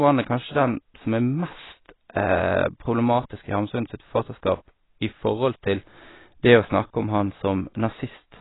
romanen er kanskje den som er mest problematisk i Hamsun sitt forfatterskap i forhold til det å snakke om han som nazist.